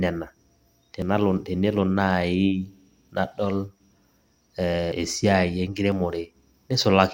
nena, tenelo nai nadol esiai enkiremore, nisulaki